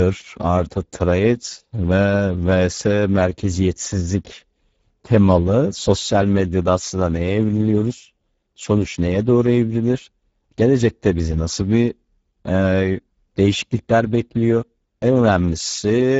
artı Trades ve VS merkeziyetsizlik temalı sosyal medyada aslında neye evriliyoruz? Sonuç neye doğru evrilir? Gelecekte bizi nasıl bir e, değişiklikler bekliyor. En önemlisi